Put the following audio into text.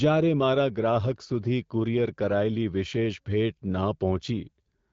જ્યારે મારા ગ્રાહક સુધી કુરિયર કરાયેલી વિશેષ ભેટ ન પહોંચી,